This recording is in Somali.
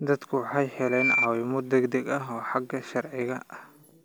Dadku waxay helaan caawimo degdeg ah oo xagga sharciga ah.